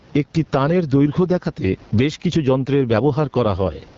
একটি তানের দৈর্ঘ্য দেখাতে, বেশ কিছু যন্ত্রের ব্যবহার করা হয়।